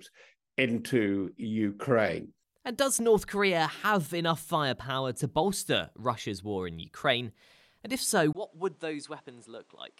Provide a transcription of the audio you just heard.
into Ukraine. And does North Korea have enough firepower to bolster Russia's war in Ukraine? And if so, what would those weapons look like?